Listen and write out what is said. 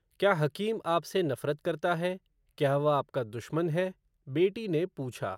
क्या हकीम आप से नफ़रत करता है, क्या वह आप का दुश्मन है, बेटी ने पूछा